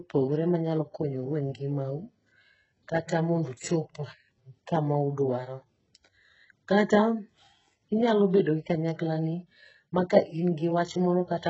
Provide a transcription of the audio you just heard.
opogore manyalo konyou e ngima u kata bmondo uchop kamu dwaro kata inyalo bedo gi kanyakla ni maka ka in gi wach moro